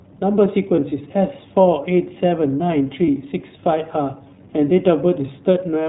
number sequence is S four eight seven nine three six five R and date of birth is third November